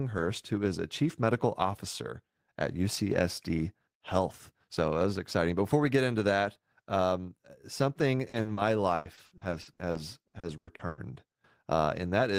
Longhurst, who is a chief medical officer at UCSD Health. So that was exciting. But before we get into that, um, something in my life has has has returned, uh, and that